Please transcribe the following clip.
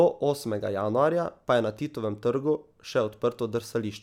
osmega januarja pa je na Titovem trgu še odprto drsališče.